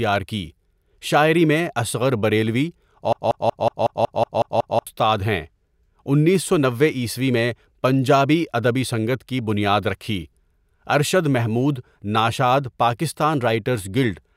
اختیار کی شاعری میں اصغر بریلوی استاد ہیں انیس سو نوے عیسوی میں پنجابی ادبی سنگت کی بنیاد رکھی ارشد محمود ناشاؔد پاکستان رائٹرز